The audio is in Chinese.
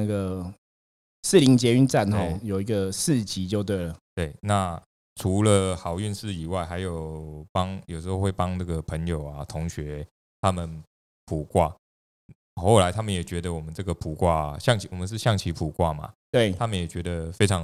个四零捷运站哦，有一个四级就对了。对，那除了好运势以外，还有帮有时候会帮那个朋友啊、同学他们卜卦。后来他们也觉得我们这个卜卦象棋，我们是象棋卜卦嘛，对他们也觉得非常